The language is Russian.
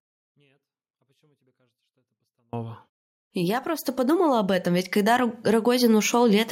постанова? Я просто подумала об этом, ведь когда Рогозин ушел летом